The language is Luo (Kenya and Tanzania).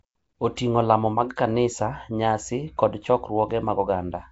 Oting’o lamo mag kanisa, nyasi, kod chokruoge mag oganda.